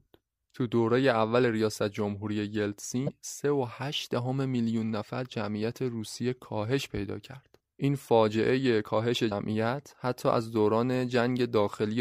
تو دوره اول ریاست جمهوری یلتسین 3.8 میلیون نفر جمعیت روسیه کاهش پیدا کرد. این فاجعه کاهش جمعیت حتی از دوران جنگ داخلی